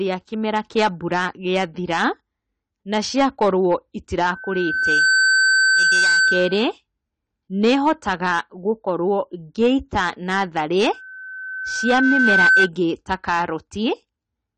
ĩrĩa kĩmera kĩa mbura gĩa thira na ciakorwo itirakũrĩte, ũndũ wa kerĩ nĩhotaga ngĩkorwo ngĩita natharĩ cia mĩmera ĩngĩ ta karoti,